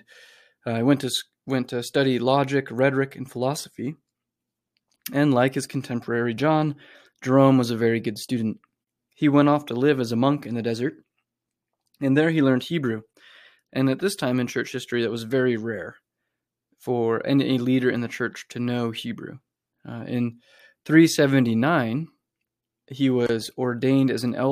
uh, went, to, went to study logic, rhetoric, and philosophy. And like his contemporary John, Jerome was a very good student. He went off to live as a monk in the desert, and there he learned Hebrew and at this time in church history, that was very rare for any leader in the church to know Hebrew. Uh, in 379, he was ordained as an